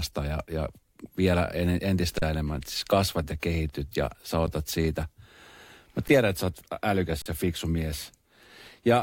vastaan ja, ja vielä en, entistä enemmän. Siis kasvat ja kehityt ja sä otat siitä. Mä tiedän, että sä oot älykäs ja fiksu mies. Ja